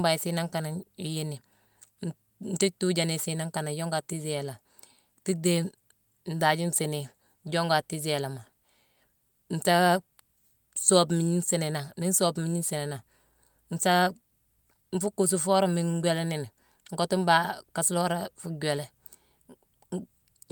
mbangh isii nangh kanane iyiini, n-ntii thuu jaanangh isii nangh kanane yongu a tiiséla, tii dhéye ndaaji nsiini jongu a tiisélama, taa soobe mmiigne isiini nangh. Nii nsoobe mmiigne nsiini nangh, nsaa-nfuu kuusu foo worama ngwééla nini, nkottu mbangh kaasuloré fuu gwéélé, n-n-ntiibame